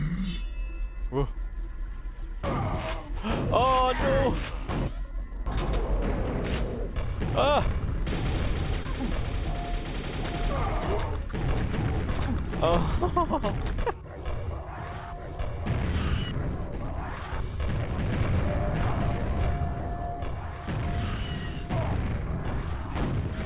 oh no! Ah! Oh.